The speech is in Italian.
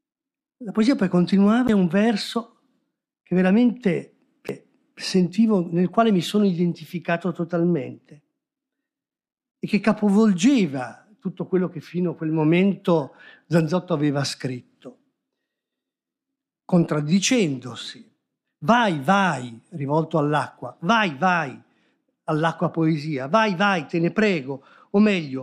La poesia poi continuava un verso che veramente sentivo, nel quale mi sono identificato totalmente e che capovolgeva tutto quello che fino a quel momento Zanzotto aveva scritto, contraddicendosi. Vai, vai, rivolto all'acqua, vai, vai, all'acqua poesia, vai, vai, te ne prego, o meglio,